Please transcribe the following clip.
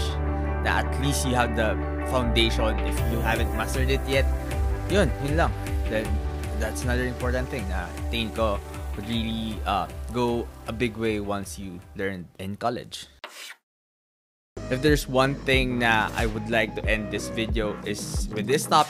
na at least you have the foundation if you haven't mastered it yet. Yun, yun lang. Then, that's another important thing na tingin ko would really uh, go a big way once you learn in college. If there's one thing na I would like to end this video is with this topic,